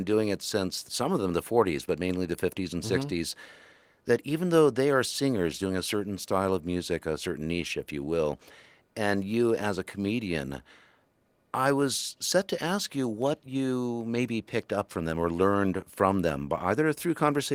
doing it since some of them the 40s, but mainly the 50s and mm-hmm. 60s that even though they are singers doing a certain style of music, a certain niche, if you will, and you as a comedian I was set to ask you what you maybe picked up from them or learned from them, either through conversation